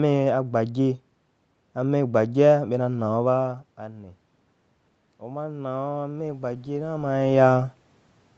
me gbagye amagbagyea bena nau ba anne uma nau ameh gbagye na maì yau